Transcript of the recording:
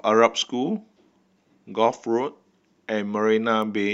Arab School Gul Road and Marina Bay